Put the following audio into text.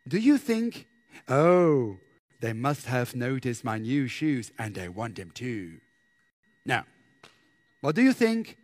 do you think, oh, they must have noticed my new shoes and they want them too? Now, what do you think?